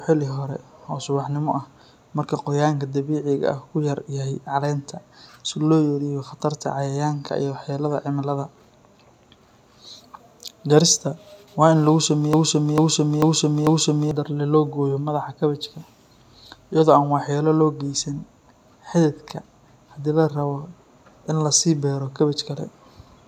xilli hore oo subaxnimo ah, marka qoyaanka dabiiciga ahi ku yar yahay caleenta, si loo yareeyo khatarta cayayaanka iyo waxyeellada cimilada. Jarista waa in lagu sameeyaa taxaddar leh loo gooyo madaxa kabajka, iyadoo aan waxyeello loo geysan xididka haddii la rabo in la sii beero kabaj kale.